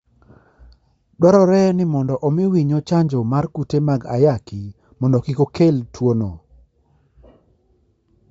Dwarore ni omi winyo chanjo mar kute mag ayaki mondo kik okel tuwono.